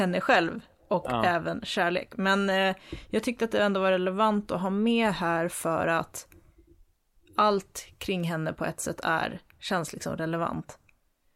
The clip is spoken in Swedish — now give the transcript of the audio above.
henne själv. Och ja. även kärlek. Men eh, jag tyckte att det ändå var relevant att ha med här för att allt kring henne på ett sätt är, känns liksom relevant.